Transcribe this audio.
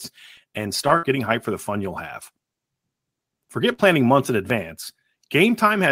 and start getting hyped for the fun you'll have. Forget planning months in advance. Game Time has